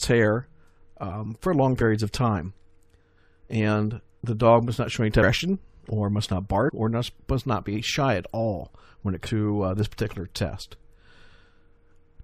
hair um, for long periods of time. And the dog must not show any type aggression or must not bark, or must, must not be shy at all when it to uh, this particular test.